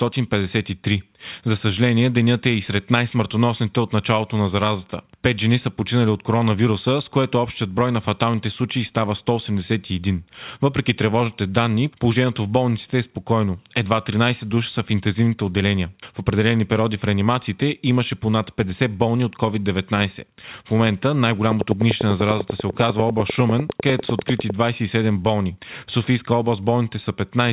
3453. За съжаление, денят е и сред най-смъртоносните от началото на заразата. Пет жени са починали от коронавируса, с което общият брой на фаталните случаи става 181. Въпреки тревожните данни, положението в болниците е спокойно. Едва 13 15 души са в интензивните отделения. В определени периоди в реанимациите имаше понад 50 болни от COVID-19. В момента най-голямото огнище на заразата се оказва област Шумен, където са открити 27 болни. В Софийска област болните са 15,